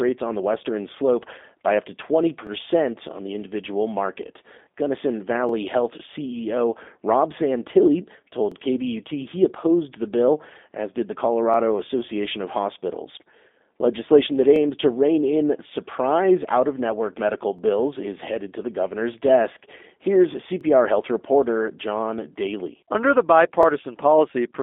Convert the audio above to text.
rates on the Western Slope by up to 20% on the individual market. Gunnison Valley Health CEO Rob Santilli told KBUT he opposed the bill, as did the Colorado Association of Hospitals. Legislation that aims to rein in surprise out of network medical bills is headed to the governor's desk. Here's CPR Health reporter John Daley. Under the bipartisan policy,